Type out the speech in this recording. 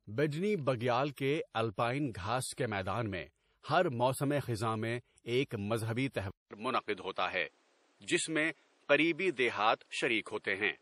بیڈنی بگیال کے الپائن گھاس کے میدان میں ہر موسم خزاں میں ایک مذہبی تہوار منعقد ہوتا ہے جس میں قریبی دیہات شریک ہوتے ہیں۔